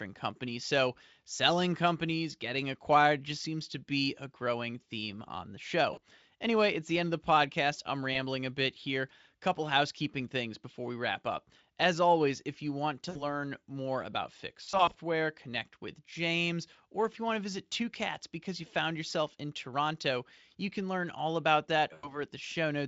company. So, selling companies, getting acquired just seems to be a growing theme on the show. Anyway, it's the end of the podcast. I'm rambling a bit here. Couple housekeeping things before we wrap up. As always, if you want to learn more about Fiix software, connect with James, or if you want to visit Two Cats because you found yourself in Toronto, you can learn all about that at the show notes